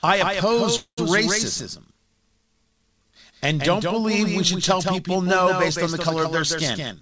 I oppose racism and don't believe we should tell people no based on the color of their skin.